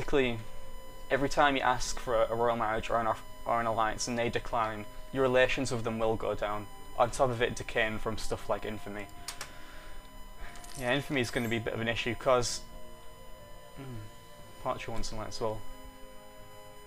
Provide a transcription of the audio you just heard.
basically, every time you ask for a, royal marriage or an, or an alliance and they decline, your relations with them will go down. On top of it, decaying from stuff like infamy. Yeah, infamy is going to be a bit of an issue because hmm, part of wants an alliance as well.